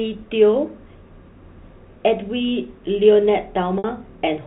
Teo Edwy Lyonet Talma and